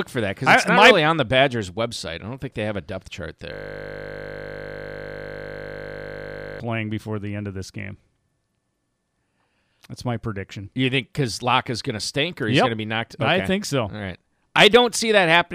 for that because it's I, not my, really on the Badgers website. I don't think they have a depth chart there. playing before the end of this game. That's my prediction. You think because Locke is going to stink or he's yep. going to be knocked? Okay. I think so. All right. I don't see that happening,